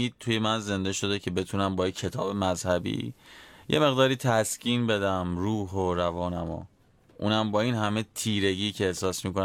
توی من زنده شده که بتونم با یک کتاب مذهبی یه مقداری تسکین بدم روح و روانمو اونم با این همه تیرگی که احساس میکنم